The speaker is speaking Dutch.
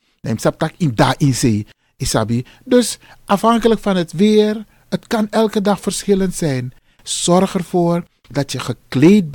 dan je sabitak in da in sei isabi. Dus afhankelijk van het weer, het kan elke dag verschillend zijn. Zorg ervoor dat je gekleed